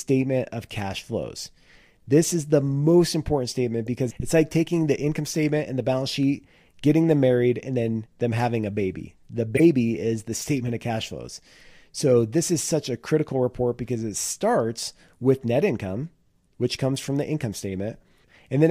statement of cash flows. This is the most important statement because it's like taking the income statement and the balance sheet, getting them married, and then them having a baby. The baby is the statement of cash flows. So this is such a critical report because it starts with net income, which comes from the income statement. And then